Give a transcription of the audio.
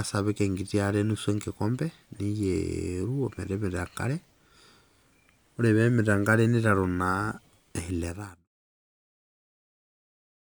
apik enkiti are nusu e nkikombe niyeewuo metimita enkare. Ore naa peemit enkare neiteru naa eilata adou.